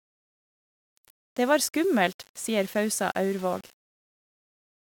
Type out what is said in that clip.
Det var skummelt, sier Fausa Aurvåg.